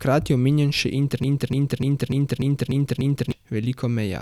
hkrati omenjen še internet, veliko meja